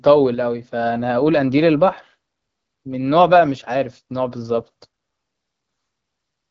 بيطول أوي فأنا هقول أنديل البحر من نوع بقى مش عارف النوع بالظبط